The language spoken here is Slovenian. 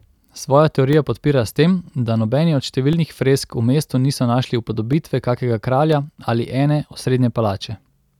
Svojo teorijo podpira s tem, da nobeni od številnih fresk v mestu niso našli upodobitve kakega kralja ali ene, osrednje palače.